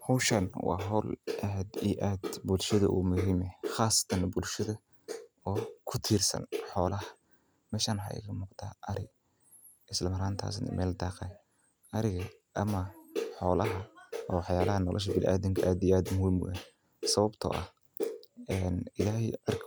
Howshan waa howl aad iyo aad muhiim u ah qasatan bulshada kutirsan xolaha xolaha biniadamka aad iyo aad ayeey muhiim uhu yihiin ilaheey roob